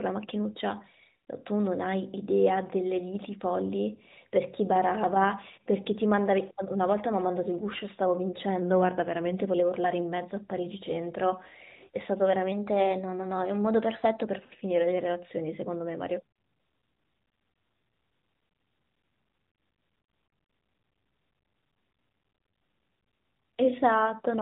la macchinuzza. No, tu non hai idea delle liti folli per chi barava, per chi ti mandavi. Una volta mi ha mandato il guscio, stavo vincendo, guarda, veramente volevo urlare in mezzo a Parigi Centro. È stato veramente, no, no, no, è un modo perfetto per far finire le relazioni, secondo me, Mario. Esatto,